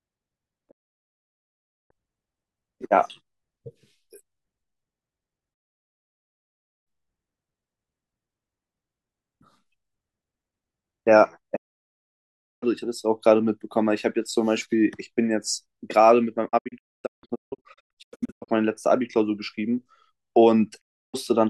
ja, ja, gerade, ich habe das auch gerade mitbekommen. Ich habe jetzt zum Beispiel, ich bin jetzt gerade mit meinem Abi durch, sagen wir es mal so. Ich habe Mittwoch meine letzte Abi-Klausur geschrieben und musste dann